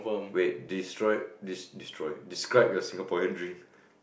wait destroyed destroy describe you Singapore and dream